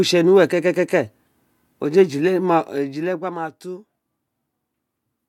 itse nu we ke keke ughojo e i-le-gua ma to